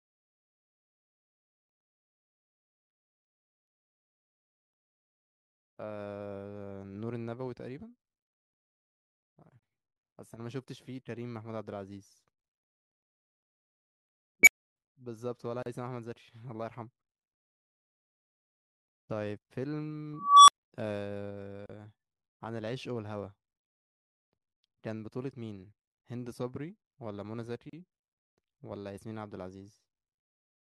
أه... نور النبوي تقريبا آه، بس أنا ما شفتش فيه كريم محمود عبد العزيز بالظبط ولا هيثم احمد زكي الله يرحمه طيب فيلم آه عن العشق والهوى كان بطولة مين هند صبري ولا منى زكي ولا ياسمين عبد العزيز